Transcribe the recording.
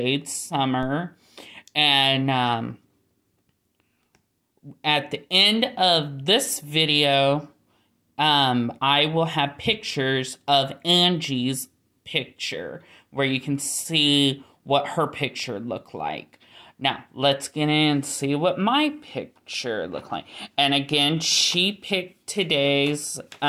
Jade Summer, and um, at the end of this video, um, I will have pictures of Angie's picture where you can see what her picture looked like. Now, let's get in and see what my picture looked like. And again, she picked today's,